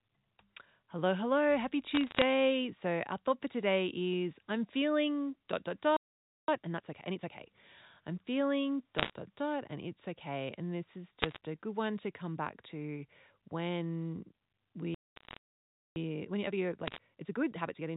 Hello, hello, happy Tuesday. So, our thought for today is I'm feeling dot, dot, dot, and that's okay, and it's okay. I'm feeling dot, dot, dot, and it's okay. And this is just a good one to come back to when we whenever you're like, it's a good habit to get